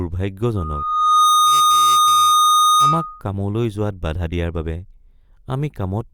দুৰ্ভাগ্যজনক যে বৰষুণে আমাক কামলৈ যোৱাত বাধা দিয়াৰ বাবে আমি কামত